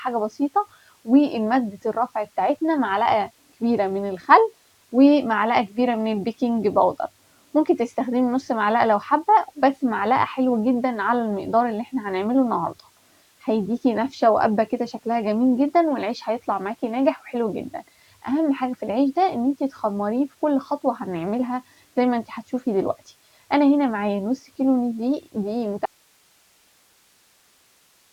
حاجة بسيطة وماده الرفع بتاعتنا معلقة كبيرة من الخل ومعلقة كبيرة من البيكنج باودر ممكن تستخدمي نص معلقة لو حابة بس معلقة حلوة جدا على المقدار اللي احنا هنعمله النهاردة هيديكي نفشة وقبة كده شكلها جميل جدًا، والعيش هيطلع معاكي ناجح وحلو جدًا، أهم حاجة في العيش ده إن أنتي تخمّريه في كل خطوة هنعملها زي ما أنتي هتشوفي دلوقتي، أنا هنا معايا نُص كيلو من دي دقيق متعدد